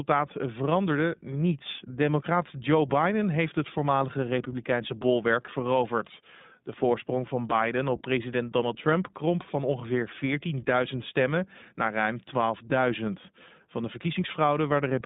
veranderde niets. Democraat Joe Biden heeft het voormalige Republikeinse bolwerk veroverd. De voorsprong van Biden op president Donald Trump kromp van ongeveer 14.000 stemmen naar ruim 12.000. Van de verkiezingsfraude waar de